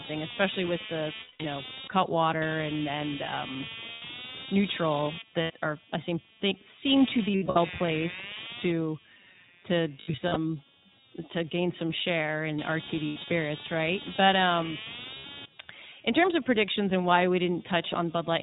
thing, especially with the you know Cutwater and and um, Nütrl that are I seem think seem to be well placed to to do some to gain some share in RTD spirits, right? But um, in terms of predictions and why we didn't touch on Bud Light